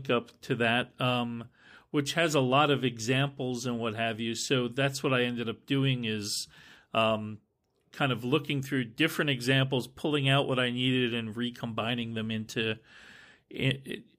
up to that. Um, which has a lot of examples and what have you. So that's what I ended up doing is um, kind of looking through different examples, pulling out what I needed, and recombining them into into